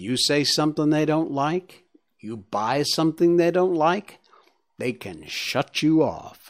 you say something they don't like, you buy something they don't like, they can shut you off.